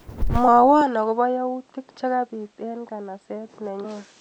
Mwawa akobo yautik chekapit eng nganaset nenyuu.